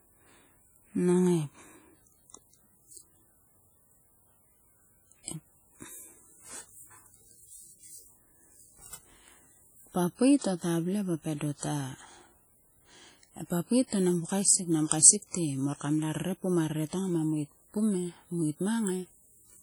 Nang e papui to ta vle vop edo ta. Epapui to nam vu kaesik. Nam kaesik te mor kam la reve to ngoma meit pum e muit mang e.